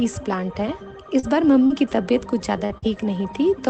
तीस प्लांट हैं इस बार मम्मी की तबीयत कुछ ज़्यादा ठीक नहीं थी तो